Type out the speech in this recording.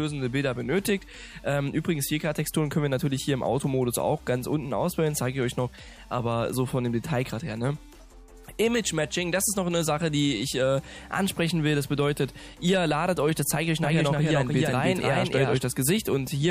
Bilder benötigt. Ähm, übrigens, 4K-Texturen können wir natürlich hier im Auto-Modus auch ganz unten auswählen, zeige ich euch noch. Aber so von dem Detailgrad her, ne? Image-Matching, das ist noch eine Sache, die ich äh, ansprechen will. Das bedeutet, ihr ladet euch, das zeige ich euch nachher noch, hier ein Bild rein, er erstellt euch das Gesicht und hier